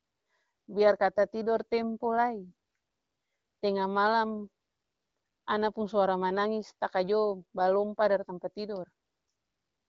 Biar kata tidor tempo lai tenga malam ana pung suara manangis takajo balompa dari tampa tidor.